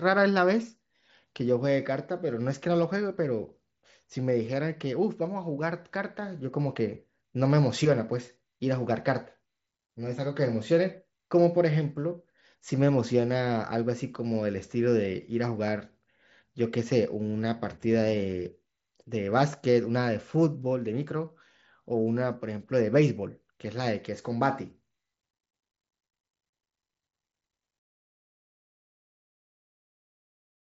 rara es la vez que yo juegue carta, pero no es que no lo juegue, pero si me dijeran que, uff, vamos a jugar cartas, yo como que no me emociona, pues, ir a jugar cartas. No es algo que me emocione, como por ejemplo, si me emociona algo así como el estilo de ir a jugar, yo qué sé, una partida de, de básquet, una de fútbol, de micro, o una, por ejemplo, de béisbol, que es la de que es combate.